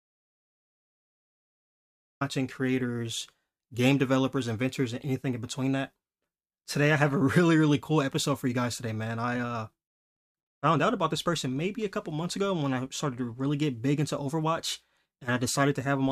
content creators, game developers, inventors, and anything in between that. Today, I have a really, really cool episode for you guys today, man. I uh, found out about this person maybe a couple months ago when I started to really get big into Overwatch, and I decided to have him